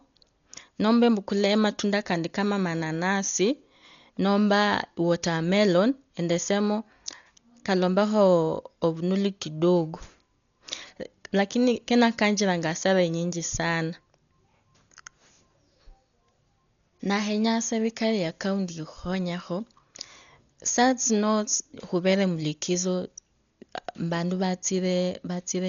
ombuu empukule matunda kandi kama mananasi nombaa watermelon endasamo kalompekhoo ooo ovunulu kidogo lakini kenako kampetsanga hasara inyichi sana. Ndakhenyanga serikali ya county ikhukhonyekho saatsino khuvere mulikizo vantu vatsire vatsire